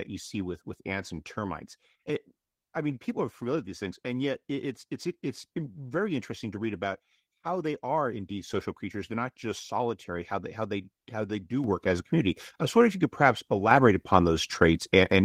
you see with with ants and termites. It, eh, I mean, people are familiar with these things, and yet it's it's it's very interesting to read about how they are indeed social creatures. They're not just solitary. How they how they how they do work as a community. I was wondering if you could perhaps elaborate upon those traits and and